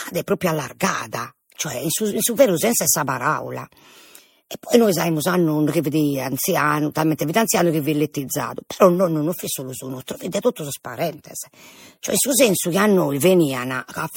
propriu allargada, cioè in su in su veru sensu 'e sa paraula, e poi nois aimus a nonnu chi fit anzianu, talmente fit anzianu chi fit lettizadu, però nonnu non fit solu su nostru, fit de totu sos parentes, cioè in su sensu chi a nois benian a